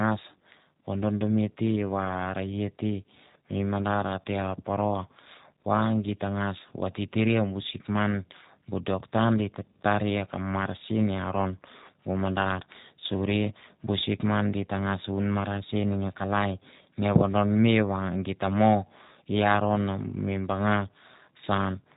ngas vododomia te va are are i te mi madar ate poro va gi ta ngas vatitiria bu sik man bu docter di ta taria kam marasin i aron bu madar suri bu sikman di ta ngas un marasin nge kalai vodonme va gi ta mo i gron mi banga saun,